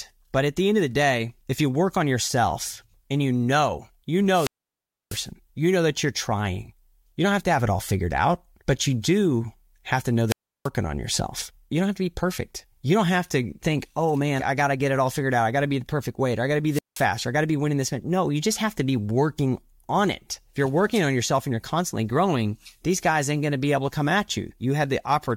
But at the end of the day, if you work on yourself and you know, you you know that you're trying, you don't have to have it all figured out, but you do have to know working on yourself. You don't have to be perfect you don't have to think, oh man, I got to get it all figured out. I got to be the perfect weight. Or I got to be fast. Or I got to be winning this. Match. No, you just have to be working on it. If you're working on yourself and you're constantly growing, these guys ain't going to be able to come at you. You have the